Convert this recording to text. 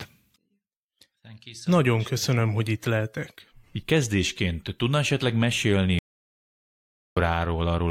Nagyon köszönöm, hogy itt lehetek. Így kezdésként tudná esetleg mesélni koráról, arról,